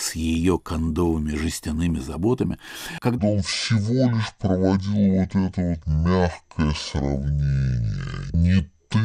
с ее кондовыми жестяными заботами, когда он всего лишь проводил вот это вот мягкое сравнение, не